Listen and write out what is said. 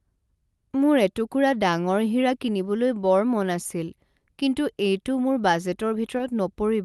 মোৰ এটুকুৰা ডাঙৰ হীৰা কিনিবলৈ বৰ মন আছিল কিন্তু এইটো মোৰ বাজেটৰ ভিতৰত নপৰিব।